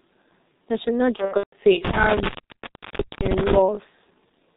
National Geographic Wall's